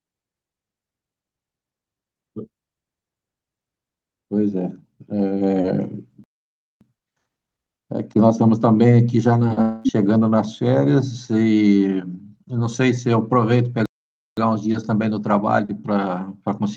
Pois é. É, é que nós estamos também aqui já na- chegando nas férias e eu não sei se eu aproveito pegar uns dias também no trabalho para para